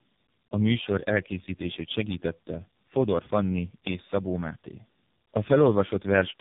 A műsor elkészítését segítette Fodor Fanni és Szabó Máté. A felolvasott vers